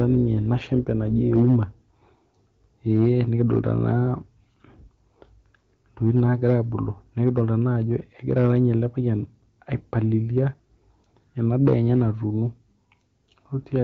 enashembe naji euma, nikidolta na ntokitin nagira abulu, nikidolta ajo egira ele payian aipalililia enadaa enye natuuno,